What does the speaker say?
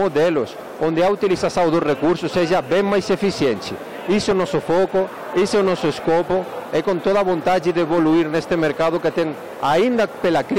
modelos onde a utilização dos recursos seja bem mais eficiente. Isso é o nosso foco, esse é o nosso escopo, é com toda a vontade de evoluir neste mercado que tem, ainda pela